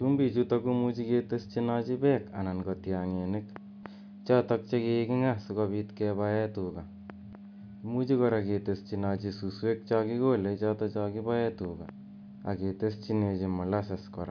Chumbiichutok komuchi keteschinachi pek anan ko tiang'iniik chotok che kiking'aa si kopit ke pae tuga. Imuchi kora keteschinachi susweek cha kikole chotocho kipae tugaa, ake teschinachi molases